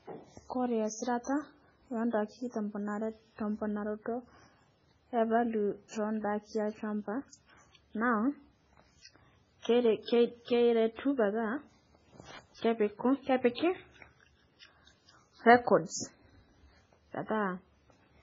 kore esirata ondaki temponar temponaroto e valio to indaki elchamba, naa ker keretu petaa kepiku kepiki records petaa